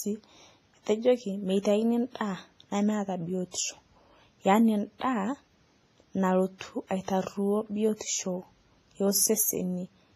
ketejoki metauni endaa nemeata biotisho yani endaa nalotu aitario biotisho